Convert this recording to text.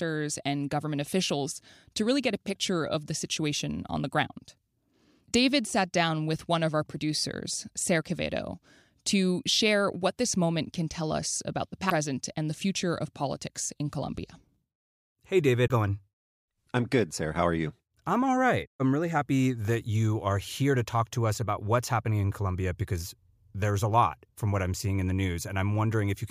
and government officials to really get a picture of the situation on the ground. David sat down with one of our producers, Sarah Quevedo, to share what this moment can tell us about the present, and the future of politics in Colombia. Hey, David, going? I'm good, Sarah. How are you? I'm all right. I'm really happy that you are here to talk to us about what's happening in Colombia because there's a lot from what I'm seeing in the news. And I'm wondering if you